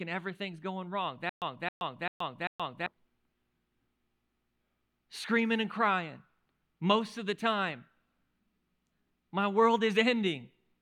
everything's going wrong. That's Screaming and crying most of the time. My world is ending.